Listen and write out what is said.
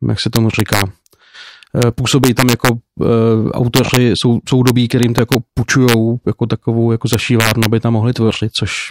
jak se tomu říká, eh, působí tam jako uh, autoři sou, soudobí, kterým to jako půjčujou jako takovou jako zašívárnu, aby tam mohli tvořit, což